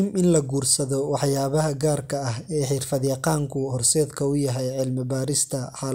in la guursado waxyaabaha gaarka ah ee xirfad-yaqaanku horseedka u yahay cilmi-baarista